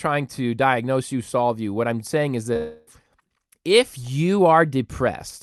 trying to diagnose you, solve you. What I'm saying is this. If you are depressed,